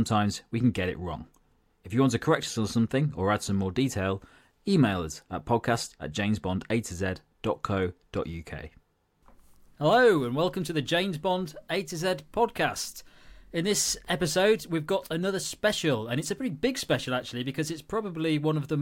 sometimes we can get it wrong. If you want to correct us on something or add some more detail, email us at podcast at jamesbond Hello, and welcome to the James Bond A to Z podcast. In this episode, we've got another special, and it's a pretty big special actually, because it's probably one of the